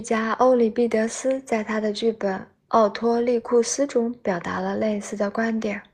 家欧里庇得斯在他的剧本《奥托利库斯》中表达了类似的观点。